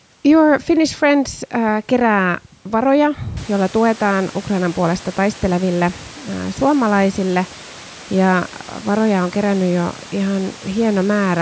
Your Finnish Friends äh, kerää varoja, joilla tuetaan Ukrainan puolesta taisteleville äh, suomalaisille – ja varoja on kerännyt jo ihan hieno määrä,